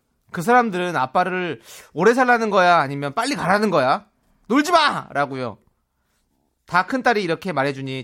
그 사람들은 아빠를 오래 살라는 거야? 아니면 빨리 가라는 거야? 놀지 마! 라고요. 다 큰 딸이 이렇게 말해주니